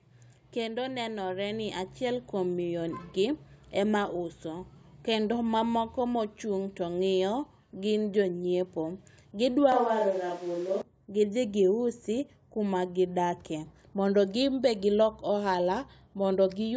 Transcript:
kendo nenore ni achiel kuom miyo ni gi ema uso kendo mamoko mochung' to ng'iy gin jonyiepo. Gidwa waro rabnolo gidhi gisuo kuma gidake mondo gin be gilok ohala mondo giyud